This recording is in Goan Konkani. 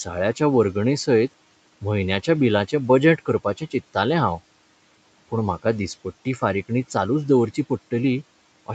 दिसाळ्याच्या वर्गणेसयत म्हयन्याच्या बिलाचें बजेट करपाचें चिंत्तालें हांव, पूण म्हाका दिसपट्टी फारीकणी चालूच दवरची पडटली